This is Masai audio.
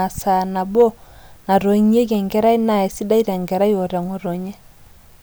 inasaa nabo natoinyieki enkerai naa sidai tenkerai o teng'otonye